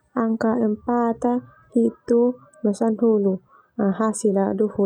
Angka empat hitu no sanahulu hasi dua hulu